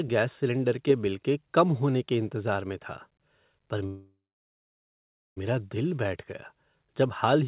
gas cylinder के bill के कम होने के इंतज़ार में था पर मेरा दिल बैठ गया जब हाल